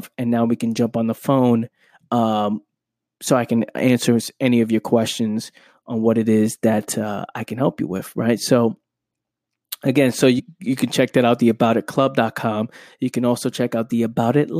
And now we can jump on the phone um, so I can answer any of your questions on what it is that uh, I can help you with, right? So again, so you you can check that out, the aboutitclub.com. You can also check out the